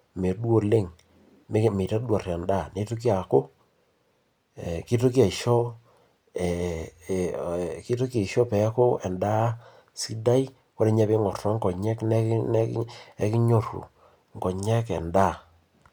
nedua oleng, meitaduar endaa. Neitoki aaku keutoki aisho eeeh keitoki aisho pee eaku endaa sidai, too nkonyek neanene ekinyoru nkonyek endaa